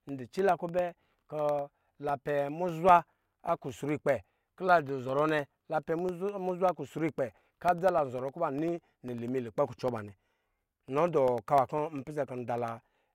ndu cila kubɛ kɔ la pɛ muzwa kusrukpz kɔ la du zɔrɔ nɛ la pɛ muzwa kusrukpɛ kɔ adzala zɔrɔ kɔ ba nɔ litiimi lukpɛ kucɔ ba nɛ nɔdɔ ɔka nwa kɔ n pisɛ kɔ ndala